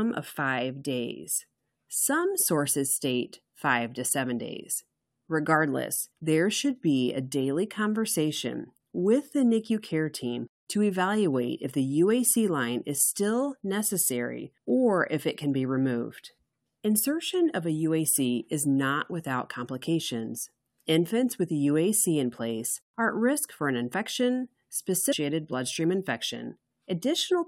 of five days. Some sources state five to seven days. Regardless, there should be a daily conversation with the NICU care team to evaluate if the UAC line is still necessary or if it can be removed. Insertion of a UAC is not without complications. Infants with a UAC in place are at risk for an infection, specifically associated bloodstream infection. Additional